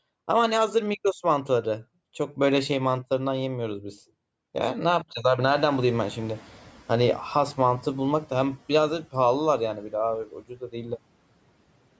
Ama hani hazır Migros mantıları. Çok böyle şey mantılarından yemiyoruz biz. Ya ne yapacağız abi nereden bulayım ben şimdi? Hani has mantı bulmak da hem biraz da pahalılar yani bir daha abi, ucuz da değiller.